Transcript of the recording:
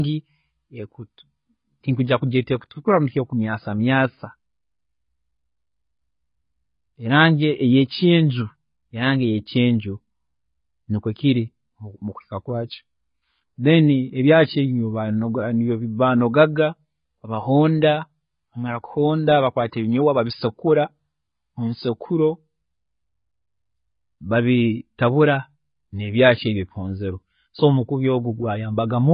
eya kyenju, tinkwiija kubyeeta ebikutukura baitu ekumyaasamyaasa, elangi eye kyenju, elangi eyekyenju, nikwe kiri mukuhika kwaakyo. Then ebyaakyo ebi ninbyo baanogaga babihonda bamara kuhonda bakwaata ebinyoobwa babisekura mu nsekuro, babitabura n'ebyaakyo ebi ebihonzerwe, so omukubi ogu gwaayambaga